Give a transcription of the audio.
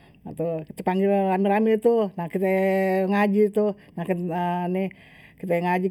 kite panggil ramai-ramai itu. Kite ngaji,